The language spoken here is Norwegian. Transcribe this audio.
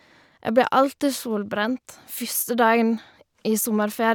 Jeg ble alltid solbrent første dagen i sommerferien